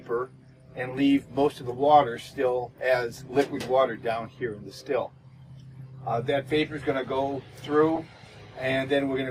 vapor and leave most of the water still as liquid water down here in the still. Uh, that vapor is going to go through and then we're going